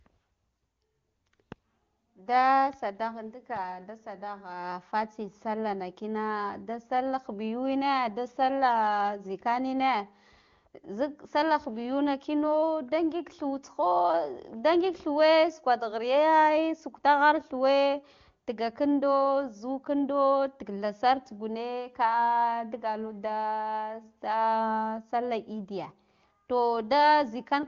da sadagh ndikia da sada gha ah fatsi sallah na nika da sallah khubu yuw na da sallah zikan ine zik sallah tah ghub yau na kino ngik thuts kha nda ngile thuwe sukwa da ghriya sukta khar thuwe ntiga kindo zuu tel nvi ndo digthe ser ntsugune ka digal da ah sallah idiye toh da zikan